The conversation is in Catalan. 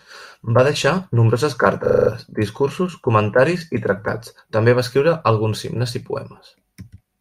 Va deixar nombroses cartes, discursos, comentaris i tractats; també va escriure alguns himnes i poemes.